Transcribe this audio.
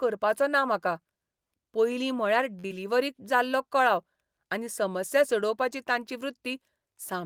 करपाचो ना म्हाका. पयलीं म्हळ्यार डिलिव्हरीक जाल्लो कळाव, आनी समस्या सोडोवपाची तांची वृत्ती